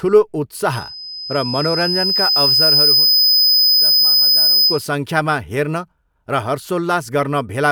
ठुलो उत्साह र मनोरञ्जनका अवसरहरू हुन् जसमा हजारौँको सङ्ख्यामा हेर्न र हर्षोल्लास गर्न भेला